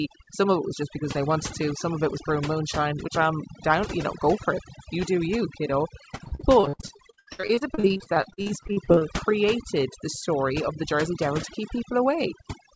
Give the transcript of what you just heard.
some of it was just because they wanted to, some of it was brewing moonshine, which I'm down, you know, go for it, you do you, kiddo. But there is a belief that these people created the story of the Jersey Devil to keep people away